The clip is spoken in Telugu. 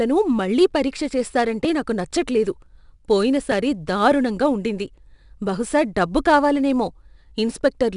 మళ్లీ పరీక్ష చేస్తారంటే నాకు నచ్చట్లేదు. పోయినసారి దారుణంగా ఉండింది. బహుశా డబ్బు కావాలనేమో, ఇన్స్పెక్టర్లు